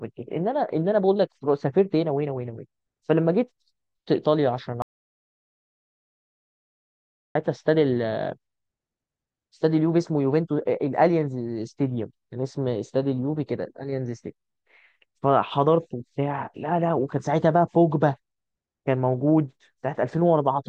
يوفنتوس ان انا ان انا بقول لك سافرت هنا وهنا وهنا وهنا فلما جيت ايطاليا عشان ساعتها استاد ال... استاد اليوفي اسمه يوفنتوس آه، الاليانز ستاديوم كان اسم استاد اليوفي كده الاليانز ستاديوم فحضرت وبتاع لا لا وكان ساعتها بقى بوجبا كان موجود ساعه 2014